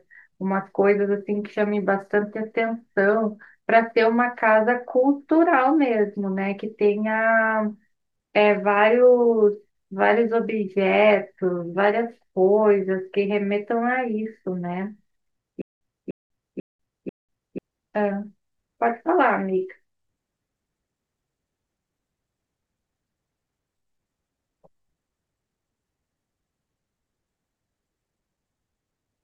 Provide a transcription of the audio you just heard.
umas coisas assim que chamem bastante atenção, para ser uma casa cultural mesmo, né? Que tenha é, vários, vários objetos, várias coisas que remetam a isso, né? E Pode falar, amiga.